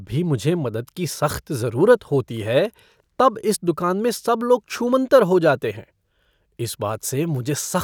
भी मुझे मदद की सख़्त ज़रूरत होती है तब इस दुकान में सब लोग छूमंतर हो जाते हैं। इस बात से मुझे